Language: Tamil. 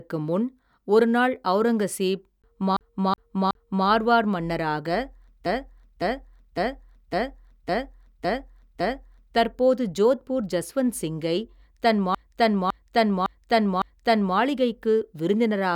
முன், ஒருநாள் ஔரங்கசீப் மார்வார் மன்னராக தற்போது, ஜோத்பூர் ஜஸ்வந்த் சிங்கை, தன் மாளிகைக்கு, விருந்தினராக